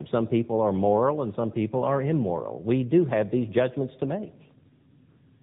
Some people are moral and some people are immoral. We do have these judgments to make.